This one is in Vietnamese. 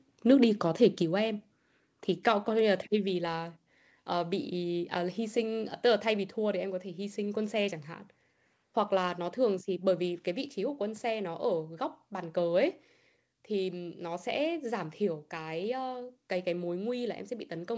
nước đi có thể cứu em thì cậu coi như là thay vì là ờ, bị à, hy sinh tức là thay vì thua thì em có thể hy sinh con xe chẳng hạn hoặc là nó thường thì bởi vì cái vị trí của quân xe nó ở góc bàn cờ ấy thì nó sẽ giảm thiểu cái ờ, cái cái mối nguy là em sẽ bị tấn công